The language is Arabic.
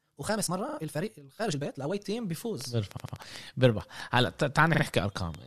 وخامس مره الفريق خارج البيت الاواي تيم بيفوز بيرفع بيربح هلا تعال نحكي ارقام